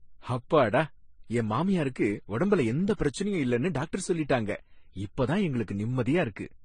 ஹப்பாடா! என் மாமியாருக்கு உடம்புல எந்தப் பிரச்சனையும் இல்லனு டாக்டர் சொல்லிட்டாங்க, இப்ப தான் எங்களுக்கு நிம்மதியா இருக்கு.